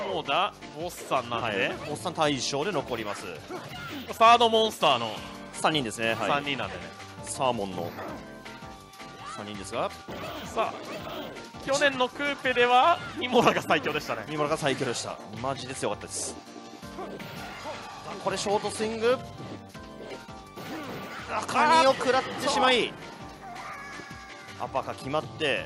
モダ、ボッサンなんで、はい、ボッサン大将で残りますサードモンスターの3人ですね、はい、3人なんでねサーモンの3人ですがさあ去年のクーペではミモラが最強でしたねミモラが最強でしたマジで強かったですこれショートスイングあ髪を食らってしまいアパカ決まって